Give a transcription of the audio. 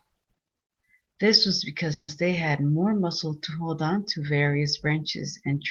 This was because they had more muscle to hold onto various branches and